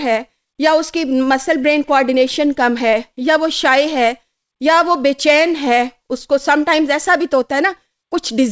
है या उसकी मसल ब्रेन कोऑर्डिनेशन कम है या वो शाए है या वो बेचैन है उसको समटाइम्स ऐसा भी तो होता है ना कुछ